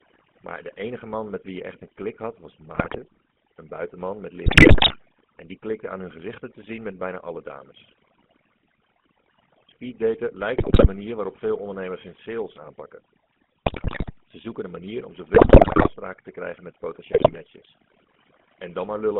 Maar de enige man met wie je echt een klik had was Maarten, een buitenman met leren jack. En die klikte aan hun gezichten te zien met bijna alle dames. Speeddaten lijkt op de manier waarop veel ondernemers hun sales aanpakken. Ze zoeken een manier om zoveel mogelijk afspraken te krijgen met potentiële matches. En dan maar lullen